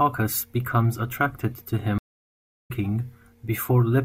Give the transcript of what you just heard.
Caucus becomes attracted to him working before